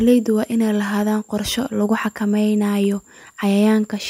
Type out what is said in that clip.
Beeralayda waa inay lahaadaan qorshe lagu xakameynayo cayayaanka